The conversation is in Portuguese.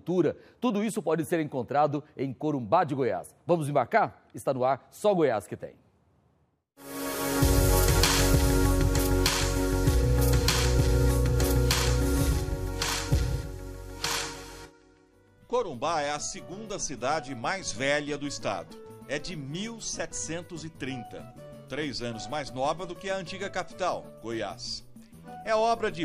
cultura, tudo isso pode ser encontrado em Corumbá de Goiás. Vamos embarcar? Está no ar, só Goiás que tem. Corumbá é a segunda cidade mais velha do estado. É de 1730, três anos mais nova do que a antiga capital, Goiás. É obra de